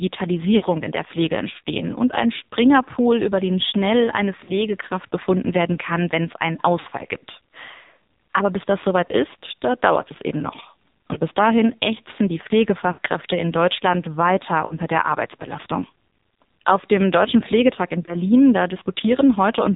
Digitalisierung in der Pflege entstehen und ein Springerpool, über den schnell eine Pflegekraft gefunden werden kann, wenn es einen Ausfall gibt. Aber bis das soweit ist, da dauert es eben noch. Und bis dahin ächzen die Pflegefachkräfte in Deutschland weiter unter der Arbeitsbelastung. Auf dem Deutschen Pflegetag in Berlin, da diskutieren heute und